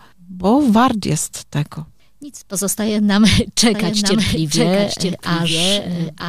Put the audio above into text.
bo wart jest tego. Nic, pozostaje nam czekać cierpliwie, e, aż